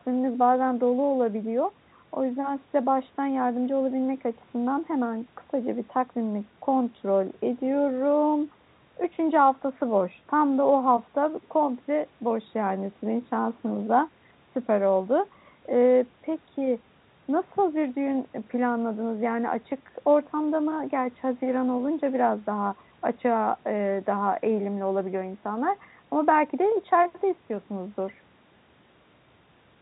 takviminiz bazen dolu olabiliyor. O yüzden size baştan yardımcı olabilmek açısından hemen kısaca bir takvimi kontrol ediyorum. Üçüncü haftası boş. Tam da o hafta komple boş yani sizin şansınıza süper oldu. Ee, peki nasıl bir düğün planladınız? Yani açık ortamda mı? Gerçi Haziran olunca biraz daha açığa e, daha eğilimli olabiliyor insanlar. Ama belki de içeride istiyorsunuzdur.